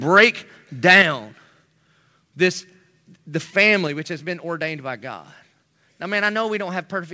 break down this the family which has been ordained by God. Now, man, I know we don't have perfect